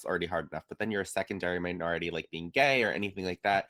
already hard enough. But then you're a secondary minority, like being gay or anything like that.